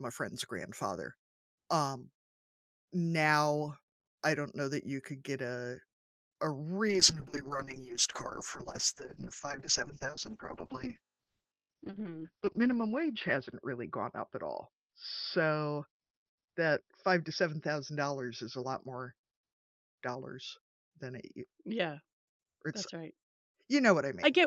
a friend's grandfather. Um, now I don't know that you could get a a reasonably running used car for less than five to seven thousand, probably. Mm-hmm. But minimum wage hasn't really gone up at all. So that five to seven thousand dollars is a lot more dollars than it. Yeah, it's, that's right. You know what I mean. I get